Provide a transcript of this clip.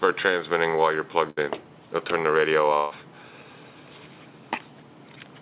transmitting while you're plugged in. It'll turn the radio off.